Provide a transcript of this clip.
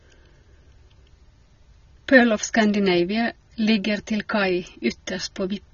"Pearl of Scandinavia" ligger til kai ytterst på